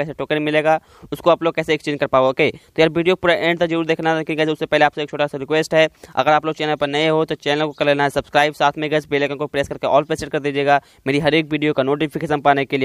कैसे टोकन मिलेगा उसको आप लोग कैसे एक्सचेंज कर पाओगे ओके तो यार वीडियो पूरा एंड तक जरूर देखना कि गैस उससे पहले आपसे एक छोटा सा रिक्वेस्ट है अगर आप लोग चैनल पर नए हो तो चैनल को कर लेना है सब्सक्राइब साथ में गैस बेलकन को प्रेस करके ऑल पर सेट कर दीजिएगा मेरी हर एक वीडियो का नोटिफिकेशन पाने के लिए